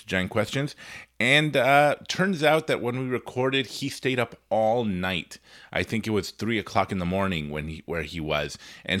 to Giant Questions, and uh, turns out that when we recorded, he stayed up all night. I think it was three o'clock in the morning when he, where he was, and